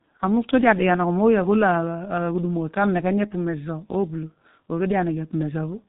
ami tuedio adeghe anogho wooy aghol, ami tuidio odeghe anoghe mooy aghol tenegheni meedie oblo ineghe dio meedie